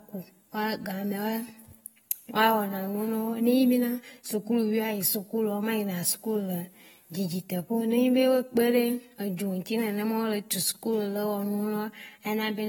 kuo. Wa- Gamea wa- wa wɔ a nyo ne enyi be na sukulu vio a yi sukulu o me yina sukulu le dzidzi teƒe. Ne enyi be o kpeɖe edzu ŋtsi nene ma o le tsu sukulu le wɔ nu woa, a na be